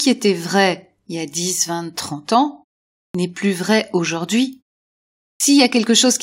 était vrai il y a 10, 20, 30 ans n'est plus vrai aujourd'hui. S'il y a quelque chose